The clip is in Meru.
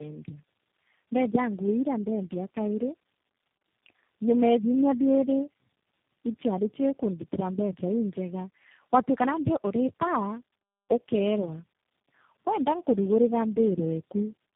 ndeeja aa nguu iria ndeendia kairi nyumee biumia biiri ukerwa nandi wenda nkurugurira mbaru eku